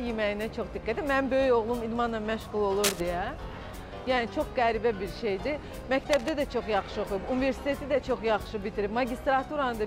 yeməyinə çox diqqət edin. Mənim böyük oğlum idmanla məşğul olur deyə. Yəni çox qəribə bir şeydir. Məktəbdə də çox yaxşı oxuyub, universiteti də çox yaxşı bitirib, magistraturanı da